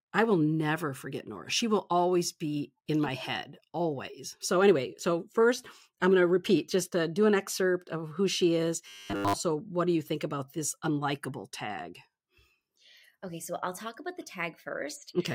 I will never forget Nora. She will always be in my head, always. So, anyway, so first, I'm going to repeat just to do an excerpt of who she is and also what do you think about this unlikable tag? Okay, so I'll talk about the tag first. Okay.